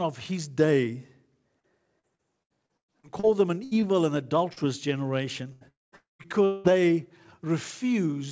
of his day, and call them an evil and adulterous generation because they refused